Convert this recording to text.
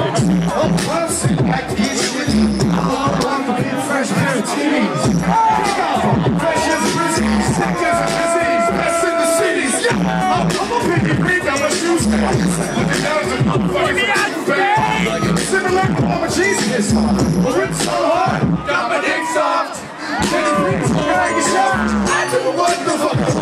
I'm gonna pick and pick out my shoes twice. But the girls are fucking bad. Similar to Mama Jesus. But it's so hard. Got my dick soft. Can you pick some bag shot? I do what the fuck I